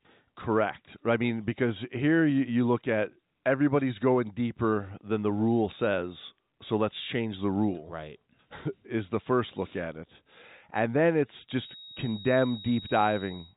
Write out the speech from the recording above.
Correct. I mean, because here you, you look at everybody's going deeper than the rule says. So let's change the rule. Right. Is the first look at it. And then it's just condemn deep diving